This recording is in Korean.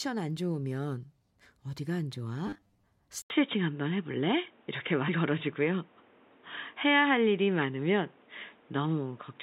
안 좋으면 어디가 안 좋아? 스트레칭 한번 해볼래? 이렇게 말 걸어주고요. 해야 할 일이 많으면 너무